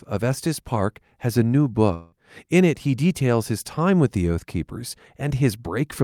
of Estes Park has a new book. In it, he details his time with the Oath Keepers and his break from